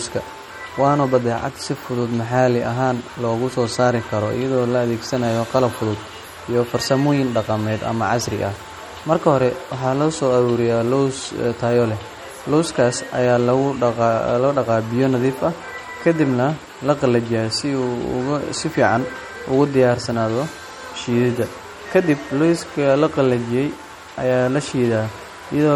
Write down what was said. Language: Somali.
lowska, waana badeecad si fudud maxalli ahaan loogu soo saari karo iyadoo la adeegsado qalab fudud iyo farsamooyin dhaqameed ama casri ah. Marka hore, waxaa la soo ururiyaa lows tayo leh. Lowskaas ayaa lagu dhaqaa biyo nadiif ah kadibna la qalajiyaa si uu si fiican ugu diyaarsanaado shiididda. Kadib, lowska la qalajiyey ayaa la shiidaa iyadoo